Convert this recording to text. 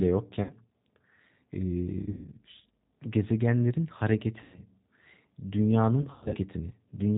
yokken e, gezegenlerin hareketini, dünyanın hareketini,